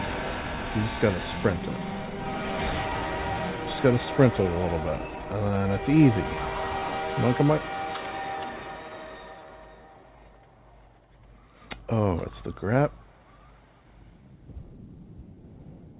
gonna You just gotta sprint it. Just gotta sprint it a little bit. And then it's easy. Come on, come on. Oh, it's the grab.